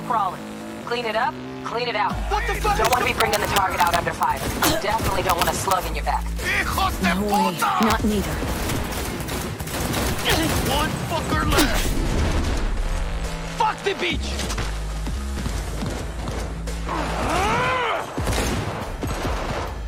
crawling. Clean it up, clean it out. What the fuck? Don't want to be bringing the target out under fire. Definitely don't want a slug in your back. No way. Not neither. One fucker left. fuck the beach.